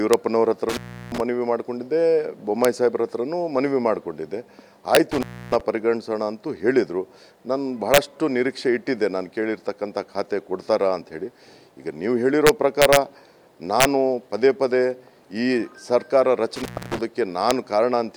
ಯಡಿಯೂರಪ್ಪನವ್ರ ಹತ್ರನೂ ಮನವಿ ಮಾಡಿಕೊಂಡಿದ್ದೆ ಬೊಮ್ಮಾಯಿ ಸಾಹೇಬ್ರ ಹತ್ರನೂ ಮನವಿ ಮಾಡಿಕೊಂಡಿದ್ದೆ ಆಯಿತು ಪರಿಗಣಿಸೋಣ ಅಂತೂ ಹೇಳಿದರು ನಾನು ಬಹಳಷ್ಟು ನಿರೀಕ್ಷೆ ಇಟ್ಟಿದ್ದೆ ನಾನು ಕೇಳಿರ್ತಕ್ಕಂಥ ಖಾತೆ ಕೊಡ್ತಾರಾ ಅಂಥೇಳಿ ಈಗ ನೀವು ಹೇಳಿರೋ ಪ್ರಕಾರ ನಾನು ಪದೇ ಪದೇ ಈ ಸರ್ಕಾರ ರಚನೆ ಆಗೋದಕ್ಕೆ ನಾನು ಕಾರಣ